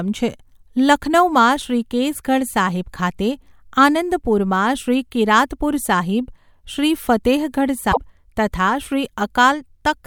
છે, લખનૌમાં શ્રી કેસગઢ સાહિબ ખાતે, આનંદપુરમાં શ્રી કિરાતપુર સાહિબ, શ્રી ફતેહગઢ સાહિબ તથા શ્રી અકાલ તખ્ત